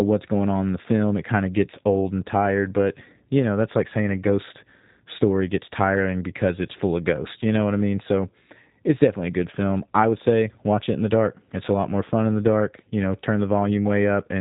what's going on in the film, it kind of gets old and tired. But you know, that's like saying a ghost story gets tiring because it's full of ghosts. You know what I mean? So it's definitely a good film. I would say watch it in the dark. It's a lot more fun in the dark. You know, turn the volume way up